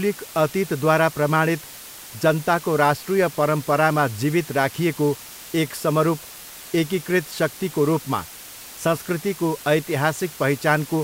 'मौलिक अतीतद्वारा प्रमाणित, जनताको राष्ट्रिय परम्परामा जीवित राखिएको एक समरूप, एकीकृत शक्तिको रूपमा संस्कृतिको ऐतिहासिक पहिचानको